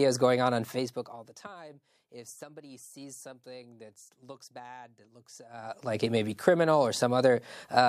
videos going on on Facebook all the time. If somebody sees something that looks bad, that looks uh, like it may be criminal or some other,